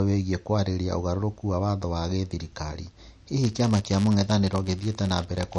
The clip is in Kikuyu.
wĩgĩĩ kwarĩrĩria ũgarũrũku wa watho wa gĩthirikari. Hihi kiama kia mũng'ethaniro kĩthiĩte na mbere